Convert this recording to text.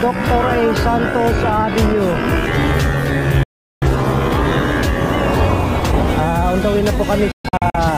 Dr. A. Santos Avenue. Uh, on the na po kami sa